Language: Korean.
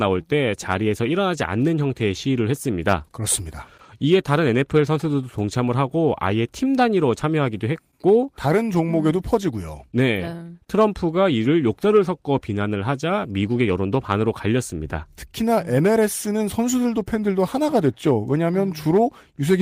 나올 때 자리에서 일어나지 않는 형태의 시위를 했습니다. 그렇습니다. 이에 다른 NFL 선수들도 동참을 하고 아예 팀 단위로 참여하기도 했고 다른 종목에도 음. 퍼지고요. 네. 네. 트럼프가 이를 욕설을 섞어 비난을 하자 미국의 여론도 반으로 갈렸습니다. 특히나 MLS는 선수들도 팬들도 하나가 됐죠. 왜냐하면 음. 주로